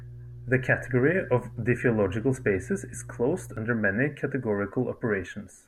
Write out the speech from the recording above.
The category of diffeological spaces is closed under many categorical operations.